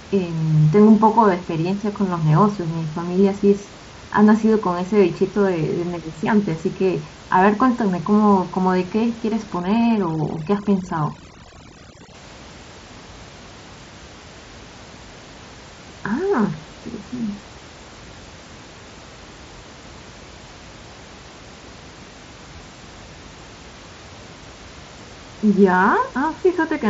em, tengo un poco de experiencia con los negocios. Mi familia sí es, ha nacido con ese bichito de, de negociante, así que, a ver, cuéntame, ¿cómo, cómo de qué quieres poner o, o qué has pensado? Ah, ujú. ya, ah, fíjate que